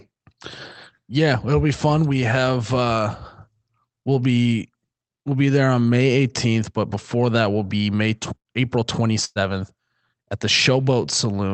Yeah, it'll be fun. We have, uh, we'll be We'll be there on May 18th, but before that will be May t- April 27th at the Showboat Saloon